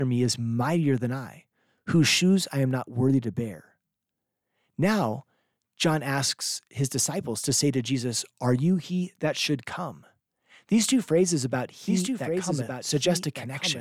me is mightier than I, whose shoes I am not worthy to bear. Now, John asks his disciples to say to Jesus, Are you he that should come? These two phrases about he that cometh suggest a connection.